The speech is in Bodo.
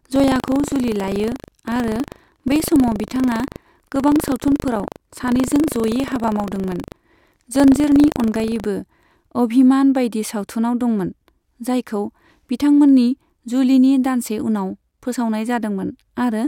जयाखौ जुलि लायो आरो बै समाव बिथांआ गोबां सावथुनफोराव सानैजों जयै हाबा मावदोंमोन, जन्जीरनि अनगायैबो अभिमान बायदि सावथुनाव दंमोन, जायखौ बिथांमोननि जुलिनि दानसे उनाव फोसावनाय जादोंमोन आरो